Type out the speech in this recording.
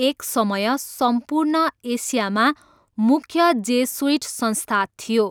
एक समय सम्पूर्ण एसियामा मुख्य जेसुइट संस्था थियो।